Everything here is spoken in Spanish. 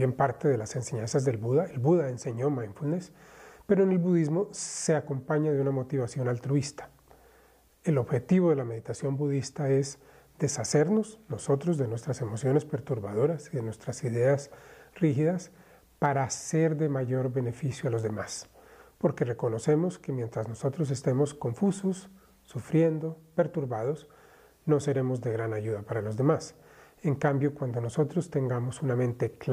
parte de las enseñanzas del Buda, el Buda enseñó mindfulness, pero en el budismo se acompaña de una motivación altruista. El objetivo de la meditación budista es deshacernos nosotros de nuestras emociones perturbadoras y de nuestras ideas rígidas para ser de mayor beneficio a los demás, porque reconocemos que mientras nosotros estemos confusos, sufriendo, perturbados, no seremos de gran ayuda para los demás. En cambio, cuando nosotros tengamos una mente